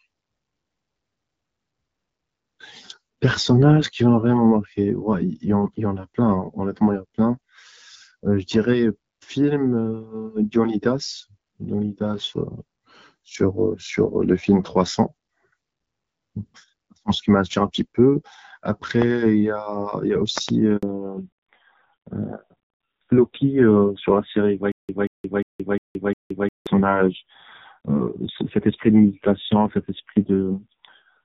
Personnages qui m'ont vraiment marqué. Ouais, il y, en il y en a plein. hein. Honnêtement, il y en a plein. Euh, je dirais film euh, Dionydas. Dionydas euh, sur, euh, sur le film trois cents Je pense qu'il m'inspire un petit peu. Après, il y a, il y a aussi euh, euh, Loki euh, sur la série Viking. personnage, euh, c- cet esprit de méditation, cet esprit de,